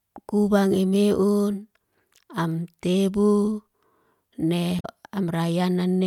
kubang em meum, am tebu neho, am rayana